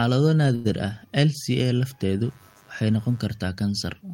Xaalado naadir ah, LCA lafteedu waxay noqon kartaa kansar.